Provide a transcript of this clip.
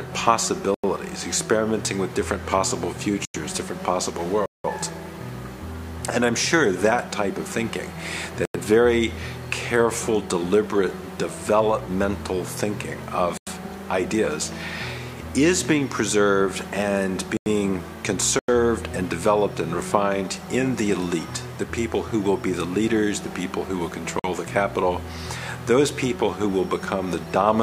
possibilities, experimenting with different possible futures, different possible worlds. And I'm sure that type of thinking, that very careful, deliberate, developmental thinking of ideas is being preserved and being conserved and developed and refined in the elite, the people who will be the leaders, the people who will control the capital, those people who will become the